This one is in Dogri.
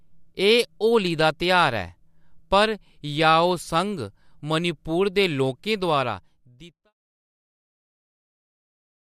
एह्‌‌ होली दा त्यहार ऐ पर याओसंग मणिपुर दे लोकें द्वारा दित्ता गेआ क्षेत्री नांऽ ऐ।